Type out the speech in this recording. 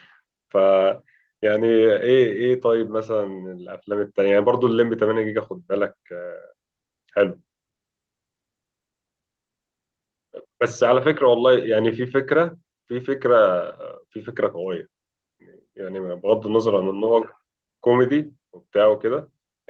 ف يعني ايه ايه طيب مثلا الافلام التانية يعني برضو الليمبي 8 جيجا خد بالك حلو بس على فكره والله يعني في فكره في فكره في فكره قويه يعني بغض النظر عن ان هو كوميدي وبتاع وكده